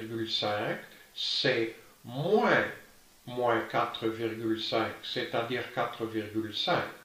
4,5, c'est moins moins 4,5, c'est-à-dire 4,5,